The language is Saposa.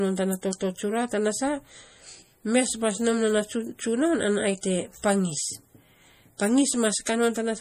kaa tana toto tsura tana saa mes mas nom non a tsunaun ana ayei te pangis, pangis mas kaa non tana